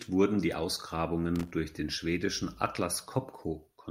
wurden die Ausgrabungen durch den schwedischen Atlas-Copco-Konzern,